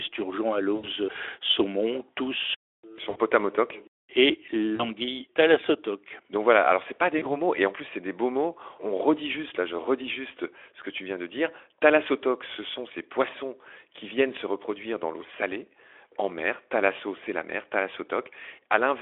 Esturgeon, Alose, Saumon, tous. Sont Potamotok et l'anguille thalassotoque. Donc voilà, alors c'est pas des mots et en plus c'est des beaux mots. On redit juste, là je redis juste ce que tu viens de dire. Thalassotoc, ce sont ces poissons qui viennent se reproduire dans l'eau salée en mer. Thalasso, c'est la mer, Thalassotoc, À l'inverse